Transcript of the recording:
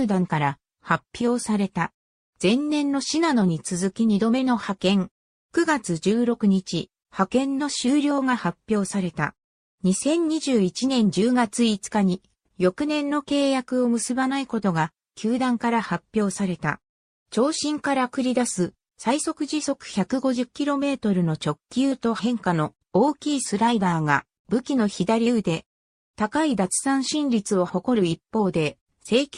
団から発表された。前年のシナノに続き2度目の派遣。9月16日、派遣の終了が発表された。2021年10月5日に、翌年の契約を結ばないことが、球団から発表された。長身から繰り出す、最速時速 150km の直球と変化の大きいスライダーが、武器の左腕。高い脱三振率を誇る一方で、請